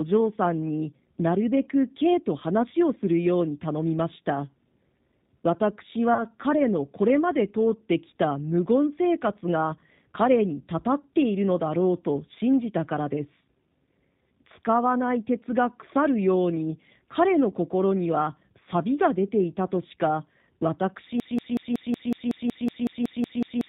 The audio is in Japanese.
嬢さんになるべく K と話をするように頼みました。私は彼のこれまで通ってきた無言生活が彼にたたっているのだろうと信じたからです。使わない鉄が腐るように彼の心には錆が出ていたとしか私